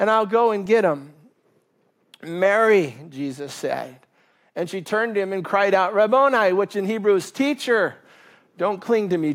and I'll go and get him. Mary, Jesus said. And she turned to him and cried out, Rabboni, which in Hebrew is teacher. Don't cling to me,